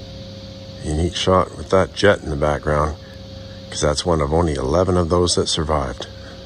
Unique shot with that jet in the background because that's one of only 11 of those that survived.